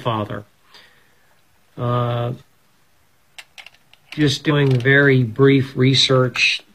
Uh, just doing very brief research.